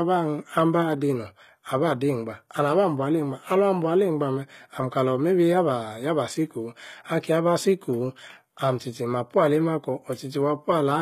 nhia-bah dei-norn, abah-dei-eigba and-abah-bualei-gbah, aluah-bualei-gbaah-meh, ankalor-maybe-yah-ba, yah-ba-si kofu, akai-bah-si-kowu, ahm tchi-tchi ma-pua-leim akor, or-tchi-tchi, wa-pua-alor